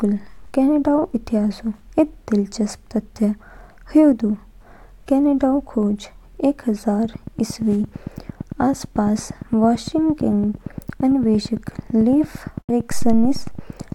कनाडाऊ इतिहासऊ इद दिलचस्प तथ्य हयू दू। कनाडाऊ खोज एक हजार ईस्वीऊ आसपास वाइकिंग अन्वेषक लीफ एरिकसन इस